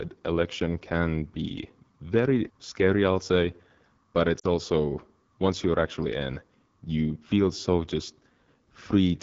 ed- election can be very scary, I'll say, but it's also, once you're actually in, you feel so just free